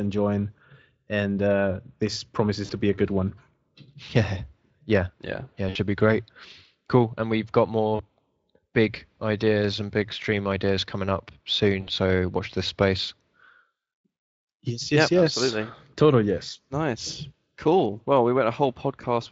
and join. And uh, this promises to be a good one. Yeah, yeah, yeah, yeah. Should be great. Cool. And we've got more big ideas and big stream ideas coming up soon. So watch this space. Yes, yes, yep, yes. Absolutely. Total yes. Nice. Cool. Well, we went a whole podcast